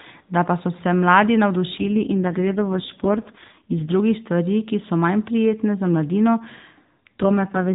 Da pa so se mladi navdušili in da gredo v šport iz drugih stvari, ki so manj prijetne za mladino, to me pa